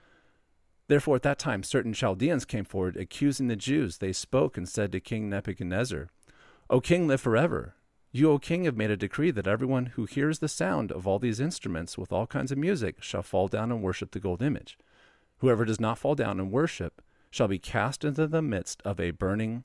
Therefore, at that time, certain Chaldeans came forward, accusing the Jews. They spoke and said to King Nebuchadnezzar, O king, live forever. You, O king, have made a decree that everyone who hears the sound of all these instruments with all kinds of music shall fall down and worship the gold image. Whoever does not fall down and worship shall be cast into the midst of a burning